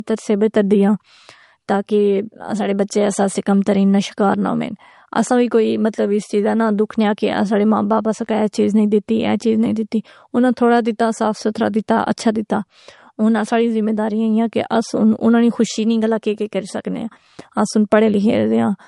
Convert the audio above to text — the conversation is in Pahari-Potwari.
بہتر سے بہتر دیاں تاکہ اساڑے بچے احساسِ کمتری نہ شکار نہ ہوین۔ اسا وی کوئی مطلب اس چیزے نہ دکھ نیا کہ اساڑے ماں باپ اساں کڑے اے چیز نئ دیتی اے چیز نئ دیتی۔ اناں تھوڑا دیتا صاف ستھرہ دیتا اچھا دیتا اناں اساڑی ذمہ داری اییاں کہ اس اناں نی خوشی نی گلہ کے کے کری سکنے آں۔ اس ہن پڑھے لکھے دے اں۔